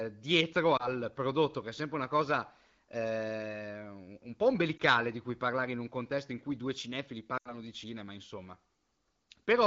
dietro al prodotto, che è sempre una cosa eh, un po' ombelicale di cui parlare in un contesto in cui due cinefili parlano di cinema, insomma. Però